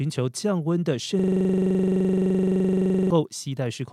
寻求降温的圣购吸带式空